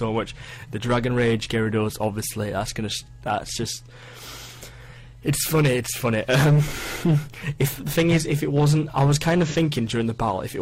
so much. The Dragon Rage Gyarados, obviously, that's gonna that's just. It's funny, it's funny. Um, if the thing is, if it wasn't, I was kind of thinking during the battle, if it